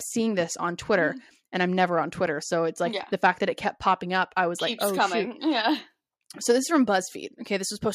seeing this on mm-hmm. Twitter, mm-hmm. and I'm never on Twitter, so it's like yeah. the fact that it kept popping up. I was Keeps like, oh, coming. Shoot. yeah. So this is from BuzzFeed. Okay, this was posted